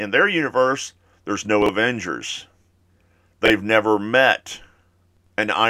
in their universe, there's no Avengers. They've never met an